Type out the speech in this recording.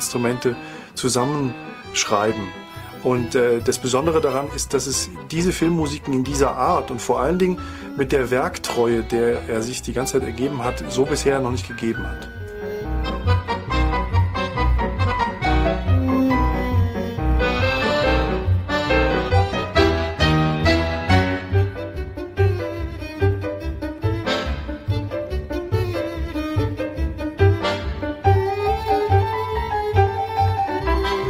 Instrumente zusammenschreiben. Und äh, das Besondere daran ist, dass es diese Filmmusiken in dieser Art und vor allen Dingen mit der Werktreue, der er sich die ganze Zeit ergeben hat, so bisher noch nicht gegeben hat.